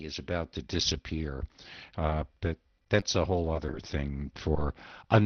is about to disappear uh, but that's a whole other thing for